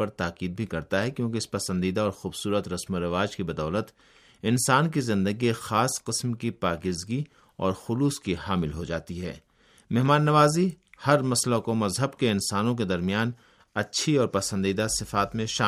پر تاکید بھی کرتا ہے کیونکہ اس پسندیدہ اور خوبصورت رسم و رواج کی بدولت انسان کی زندگی خاص قسم کی پاکیزگی اور خلوص کی حامل ہو جاتی ہے مہمان نوازی ہر مسئلہ کو مذہب کے انسانوں کے درمیان اچھی اور پسندیدہ صفات میں